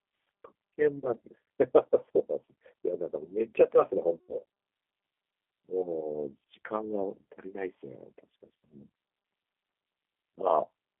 そっか。ゲームは そうなんです。いや、なんかめっちゃやってますね、本当。もう、時間が足りないですね。確かにあ